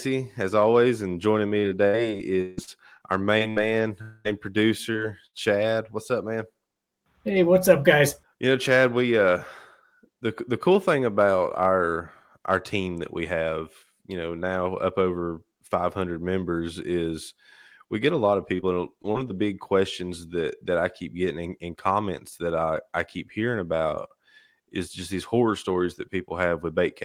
Casey, as always, and joining me today is our main man, main producer, Chad. What's up, man? Hey, what's up, guys? You know, Chad, we uh, the the cool thing about our our team that we have, you know, now up over 500 members is we get a lot of people and one of the big questions that that i keep getting in comments that i i keep hearing about is just these horror stories that people have with bait